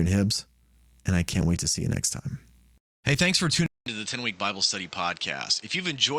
Darren Hibbs, and I can't wait to see you next time. Hey, thanks for tuning into the 10 week Bible study podcast. If you've enjoyed